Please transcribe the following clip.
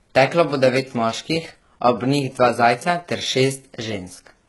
Teklo bo devet moških, ob njih dva zajca ter šest žensk.